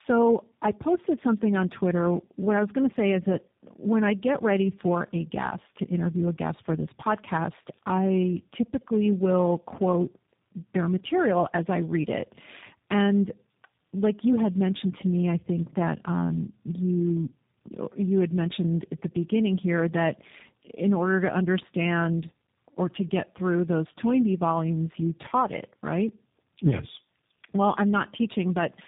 So I posted something on Twitter. What I was going to say is that when I get ready for a guest to interview a guest for this podcast, I typically will quote their material as I read it. And like you had mentioned to me, I think that um, you you had mentioned at the beginning here that in order to understand or to get through those Toynbee volumes, you taught it, right? Yes well, I'm not teaching, but